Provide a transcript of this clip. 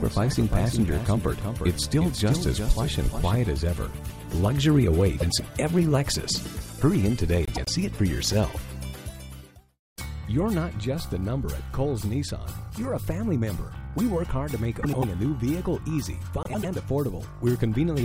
sacrificing passenger comfort. It's still just as plush and quiet as ever. Luxury awaits in every Lexus. Hurry in today and see it for yourself. You're not just a number at Cowles Nissan. You're a family member. We work hard to make owning a new vehicle easy, fun, and affordable. We're conveniently